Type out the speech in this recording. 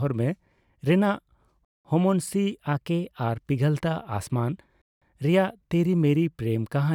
ᱢᱮ'ᱼᱨᱮᱱᱟᱜ 'ᱦᱚᱢᱚᱱᱥᱤ ᱟ ᱠᱮ' ᱟᱨ ᱯᱤᱜᱷᱞᱛᱟ ᱟᱥᱢᱟᱱ' ᱼ ᱨᱮᱭᱟᱜ 'ᱛᱮᱨᱤ ᱢᱮᱨᱤ ᱯᱮᱨᱮᱢ ᱠᱟᱦᱟᱱᱤ